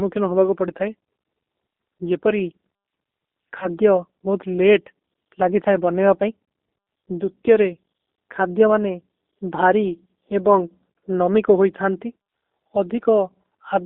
ସମୁଖିନ ହୋ। ଭାଗ ପଡୀ ଥାଈ ଜେ ପରୀ ଖାଦ୍ଯା ବହୁତ ଲେଟ ଲାଗୀ ଥାଈ ବନେଵା ପାଈ। ଦୁତ୍ଯରେ ଖାଦ୍ଯା ବାନେ ଭାରୀ ଏବଂଗ ନମିକୋ ହୋଈ ଥାନତୀ ଅଧିକୋ। ହାଦ୍ରା